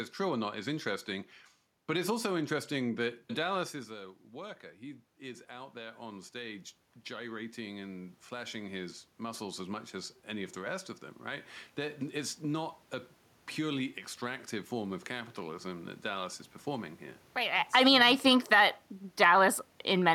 it's true or not is interesting, but it's also interesting that Dallas is a worker. He is out there on stage gyrating and flashing his muscles as much as any of the rest of them. Right? That it's not a purely extractive form of capitalism that Dallas is performing here. Right. I mean, I think that Dallas in many